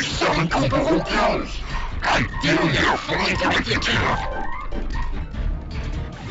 seven Koopa hotels. I dare you find her if you can.